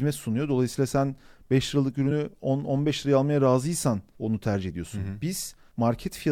hizmet sunuyor. Dolayısıyla sen 5 liralık ürünü 10 15 liraya almaya razıysan onu tercih ediyorsun. Hı hı. Biz market